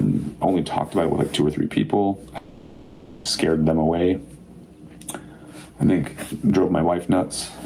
only talked about it with like two or three people. scared them away. I think drove my wife nuts,